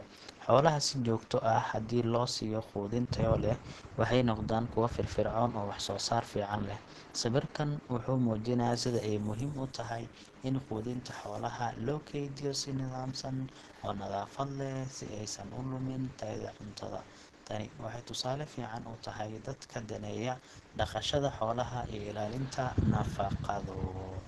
Xoolaha si joogto ah haddii loo siiyo quudin tayo leh, waxay noqdaan kuwo firfircoon oo wax soo saar fiican leh. Sawirkan wuxuu muujinayaa sida ay muhiim u tahay in quudinta xoolaha loo kaydiyo si nidaamsan oo nadaafad leh si aysan u lummin tayada cuntada. Tani waxay tusaale fiican u tahay dadka daneeya dhaqashada xoolaha iyo ilaalinta nafaqadooda.